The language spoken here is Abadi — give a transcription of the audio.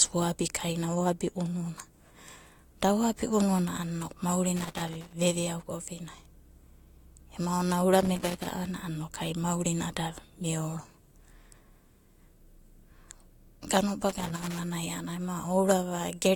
voabikaina, voabi unu'unu. Da voabi unu'unu a'ana maurina da veveau ovinai ema ona ure gaga'ana a'anai maurina da meoro. Kanobaga na aonanai a'ana ema ourava